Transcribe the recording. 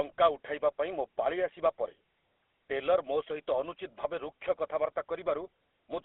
ଟଙ୍କା ଉଠାଇବା ପାଇଁ ମୋ ପାଳି ଆସିବା ପରେ ଟେଲର୍ ମୋ ସହିତ ଅନୁଚିତ ଭାବେ ରୁକ୍ଷ କଥାବାର୍ତ୍ତା କରିବାରୁ ମୁଁ